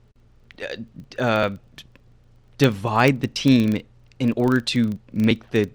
uh, divide the team in order to make the,